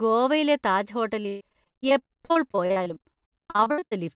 ഗോവയിലെ താജ് ഹോട്ടലിൽ എപ്പോൾ പോയാലും അവിടുത്തെ